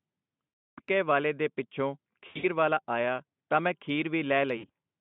ਫੁਲ਼ਕੇ ਵਾਲੇ ਦੇ ਪਿੱਛੋਂ ਖੀਰ ਵਾਲਾ ਆਇਆ ਤਾਂ ਮੈਂ ਖੀਰ ਵੀ ਲੈ ਲਈ.